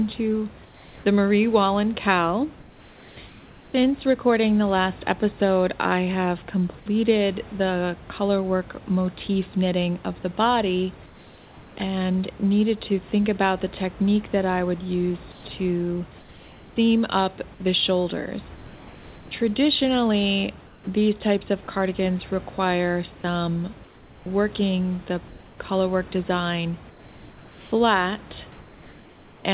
into the Marie Wallin Cal. Since recording the last episode, I have completed the colorwork motif knitting of the body and needed to think about the technique that I would use to seam up the shoulders. Traditionally, these types of cardigans require some working the colorwork design flat